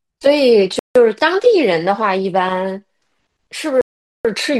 所以就是当地人的话，一般是不是吃